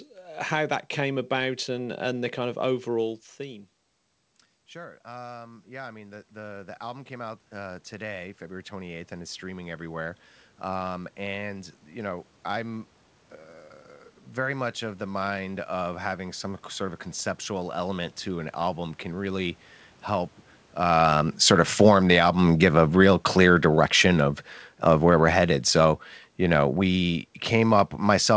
uh, how that came about and and the kind of overall theme. Sure. Um, yeah, I mean the the the album came out uh, today, February 28th, and it's streaming everywhere. Um, and you know, I'm uh, very much of the mind of having some sort of a conceptual element to an album can really help um, sort of form the album, give a real clear direction of of where we're headed. So, you know, we came up myself and